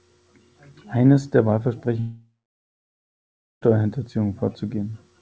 Eines der Wahlversprechen Steuerhinterziehung vorzugehen.